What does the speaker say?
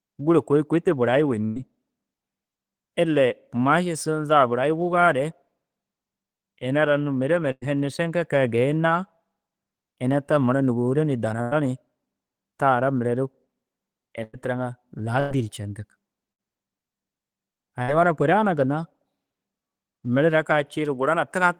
Gûro kôi kudu burayi winni ille maaši sun za burayi wugaare ina ara unnu merema ru henni seŋke kee geenaa ina ta mura nûgoora ni danara ni taa ra mire ru ini tira ŋa laadir centig. Hayiwana kuraa na ginna mire rekaa ciiru gura na tigantig